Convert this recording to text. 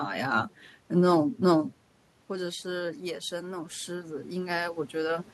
呀，那种那种，或者是野生那种狮子，应该我觉得